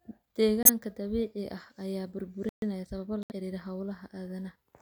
Deegaanka dabiiciga ah ayaa burburinaya sababo la xiriira hawlaha aadanaha.